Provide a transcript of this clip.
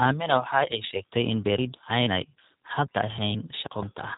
Aamina waxa ay sheegtay in beeralaydu aanay hadda ahayn shaqo gacanta ah.